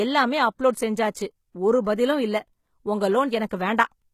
எல்லாமே அப்லோட் செஞ்சாச்சு. ஒரு பதிலும் இல்ல. உங்க லோன் எனக்கு வேண்டாம்.